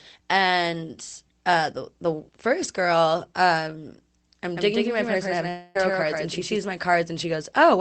and uh, the, the first girl, um, I'm digging through my purse and I have tarot cards, and she sees my cards and she goes, "Oh,